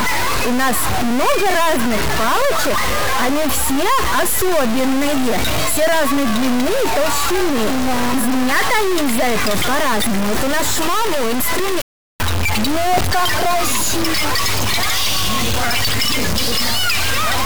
У нас много разных палочек, они все особенные, все разной длины и толщины. Да. Извинят они из-за этого по-разному. Это у нас шумовой инструмент. Вот как красиво!